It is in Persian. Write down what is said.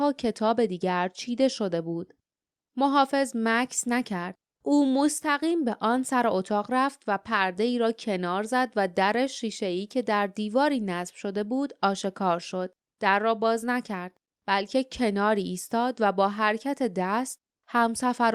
کتاب دیگر چیده شده بود. محافظ مکس نکرد. او مستقیم به آن سر اتاق رفت و پرده ای را کنار زد و در شیشه ای که در دیواری نصب شده بود آشکار شد. در را باز نکرد بلکه کناری ایستاد و با حرکت دست همسفران